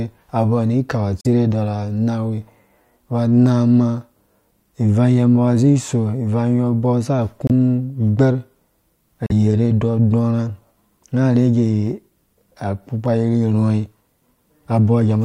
abɔɔ ni ikau atsire dɔrha amahe aba ana amaa, ivang yɛ umbɔ ka azi iso ivangyɔ abɔɔ sa akú gbɛr ayɛrhe dɔ dɔrha unga avege akpukpai irhirhɔi abɔɔsa aku gbɛr ayerhe dodorha unga avege akpukpai ivirhɔi, abɔɔ igambɔ